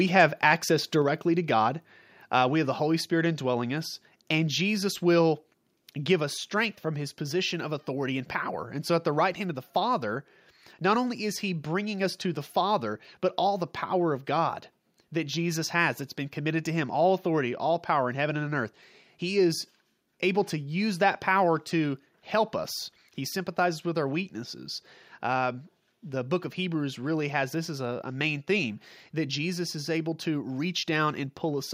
have access directly to God. Uh, we have the Holy Spirit indwelling us, and Jesus will give us strength from his position of authority and power. And so at the right hand of the Father, not only is he bringing us to the Father, but all the power of God that Jesus has that's been committed to him, all authority, all power in heaven and on earth. He is able to use that power to help us. He sympathizes with our weaknesses. Um, the book of Hebrews really has this as a, a, main theme that Jesus is able to reach down and pull us